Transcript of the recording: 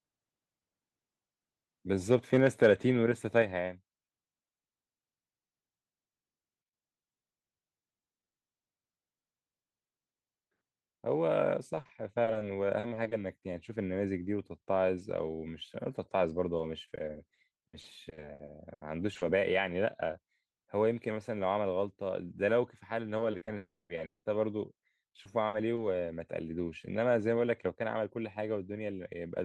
بالظبط في ناس 30 ولسه تايهه يعني هو صح فعلا واهم حاجه انك يعني تشوف النماذج دي وتتعظ او مش أقول تتعظ برضه هو مش في مش آه، عندوش وباء يعني لا هو يمكن مثلا لو عمل غلطة ده لو في حال ان هو اللي كان يعني انت برضو شوف هو عمل ايه وما تقلدوش انما زي ما بقول لك لو كان عمل كل حاجة والدنيا اللي يبقى